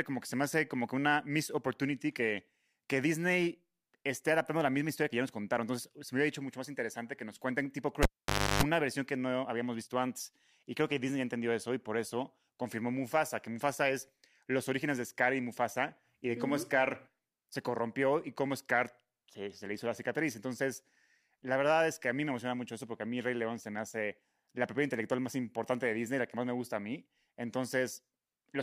como que se me hace como que una miss opportunity que, que Disney esté adaptando la misma historia que ya nos contaron. Entonces, se me hubiera dicho mucho más interesante que nos cuenten tipo una versión que no habíamos visto antes. Y creo que Disney entendió eso y por eso confirmó Mufasa, que Mufasa es los orígenes de Scar y Mufasa y de cómo Scar se corrompió y cómo Scar se le hizo la cicatriz. Entonces, la verdad es que a mí me emociona mucho eso porque a mí Rey León se me hace la propiedad intelectual más importante de Disney, la que más me gusta a mí. Entonces, los